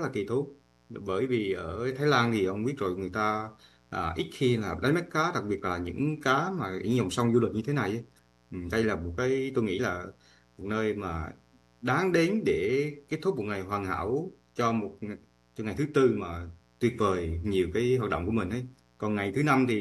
là kỳ thú bởi vì ở Thái Lan thì ông biết rồi người ta à, ít khi là đánh bắt cá đặc biệt là những cá mà những dòng sông du lịch như thế này ấy. Ừ, đây là một cái tôi nghĩ là một nơi mà đáng đến để kết thúc một ngày hoàn hảo cho một cho ngày thứ tư mà tuyệt vời nhiều cái hoạt động của mình ấy còn ngày thứ năm